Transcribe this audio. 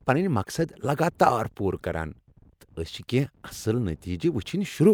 پنٕنۍ مقصد لگاتار پورٕ کران، تہٕ أسۍ چھ کیٚنٛہہ اصل نٔتیٖجہٕ وچھنٕۍ شروٗع